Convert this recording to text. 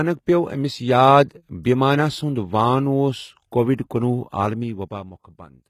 پیوٚو أمِس یاد، بِھمانا سُنٛد وان اوس کووِڈ کنۄہُ عالمی وَباہ مۄخہٕ بنٛد۔